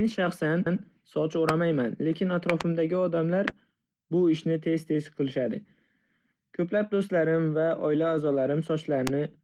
shaxsan soch o'ramayman, lekin atrofimdagi odamlar bu ishni tez-tez qilishadi. Ko'plab do'stlarim va oila a'zolarim sochlarini